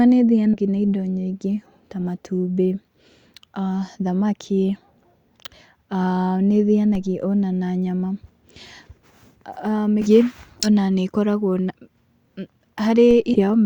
nĩ ĩthianagia na indo nyingĩ ta matumbĩ, a thamaki aa nĩ ĩthianagia ona na nyama, mĩingĩ ona nĩ ĩkoragwo na harĩ ciao